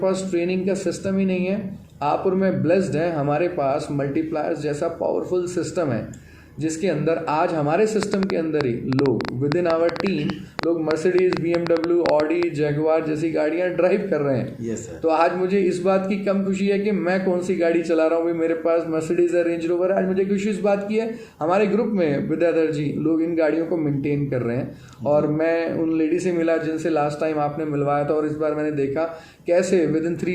पास training का system ही नहीं है आप और मैं ब्लेस्ड हैं हमारे पास मल्टीप्लायर्स जैसा पावरफुल सिस्टम है जिसके अंदर आज हमारे सिस्टम के अंदर ही लोग विद इन आवर टीम लोग Mercedes BMW Audi Jaguar जैसी गाड़ियाँ ड्राइव कर रहे हैं yes, तो आज मुझे इस बात की कम खुशी है कि मैं कौन सी गाड़ी चला रहा हूँ भाई मेरे पास मर्सिडीज है रेंज रोवर है आज मुझे खुशी इस बात की है हमारे ग्रुप में विद्याधर जी लोग इन गाड़ियों को मेनटेन कर रहे हैं और मैं उन लेडी से मिला जिनसे लास्ट टाइम आपने मिलवाया था और इस बार मैंने देखा कैसे विद इन थ्री